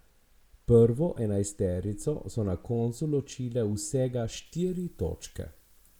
Prvo enajsterico so na koncu ločile vsega štiri točke!